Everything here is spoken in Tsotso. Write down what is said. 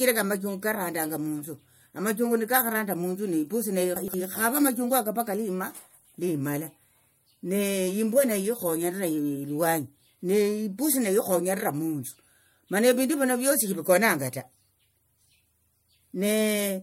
namachungu karandanga munthu amachungu nikakharanda munthu neipusi neyo ikhave amachungu aka paka liimala neimbwa neyo ikhonyerera ilwanyi neipusi neyo ikhonyerera munthu mana evindu vino viosi shivikonanga ta ne